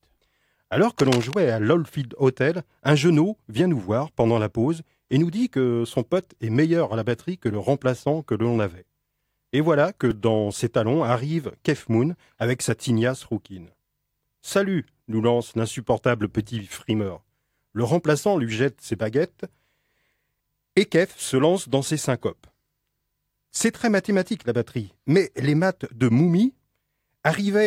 Alors que l'on jouait à l'Oldfield Hotel, un genou vient nous voir pendant la pause et nous dit que son pote est meilleur à la batterie que le remplaçant que l'on avait. Et voilà que dans ses talons arrive Kef Moon avec sa tignasse rouquine. Salut nous lance l'insupportable petit frimeur. Le remplaçant lui jette ses baguettes et Kef se lance dans ses syncopes. C'est très mathématique la batterie, mais les maths de Moumi arrivait